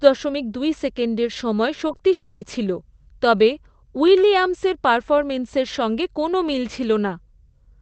দশমিক দুই সেকেন্ডের সময় শক্তিশালী ছিল, তবে উইলিয়ামসের পারফরম্যান্সের সঙ্গে কোনও মিল ছিল না।